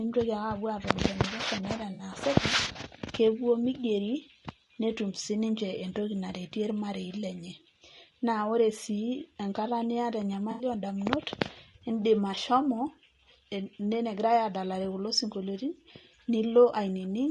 mitoki ake aapuo atoni meeta enaasita kepuo migeri nitum sininje entoki naretie ilmarei lenye. Naa ore sii enkata niata enyamali oo damunut, iidim ashomo ene negirai aadalare kulo sinkoliotin nilo ainining'